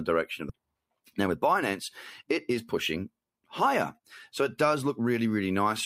direction of Now with Binance, it is pushing higher. So it does look really, really nice